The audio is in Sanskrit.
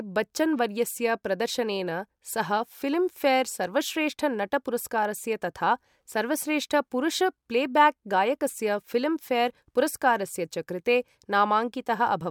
बच्चन् वर्यस्य प्रदर्शनेन सः फिल्म् फेर् सर्वश्रेष्ठ नट पुरस्कारस्य तथा सर्वश्रेष्ठ पुरुष प्लेब्याक् गायकस्य फिल्म् फेर् पुरस्कारस्य च कृते नामाङ्कितः अभवत्।